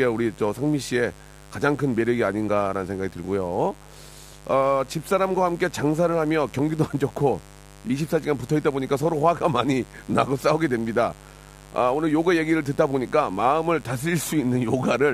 우리 저 상미 씨의 가장 큰 매력이 아닌가라는 생각이 들고요. 어, 집사람과 함께 장사를 하며 경기도 안 좋고 24시간 붙어 있다 보니까 서로 화가 많이 나고 싸우게 됩니다. 아, 오늘 요가 얘기를 듣다 보니까 마음을 다스릴 수 있는 요가를